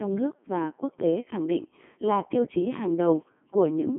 trong nước và quốc tế khẳng định là tiêu chí hàng đầu – của những